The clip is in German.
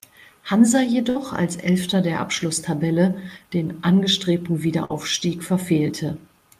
Hansa jedoch als elfter der Abschlusstabelle den angestrebten Wiederaufstieg verfehlte.